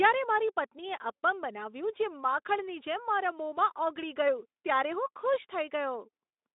જ્યારે મારી પત્નીએ અપ્પમ બનાવ્યું જે માખણની જેમ મારા મોંમાં ઓગળી ગયું, ત્યારે હું ખુશ થઈ ગયો.